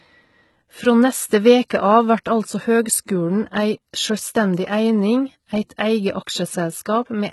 Frå neste veke av vert altså høgskulen ei sjølvstendig eining , eit eige aksjeselskap med